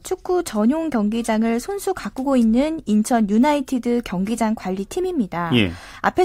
축구 전용 경기장을 손수 가꾸고 있는 인천 유나이티드 경기장 관리팀입니다. 예.